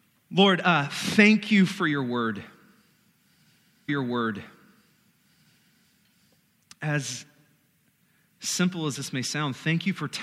Lord, uh, thank you for your word. As simple as this may sound, thank you for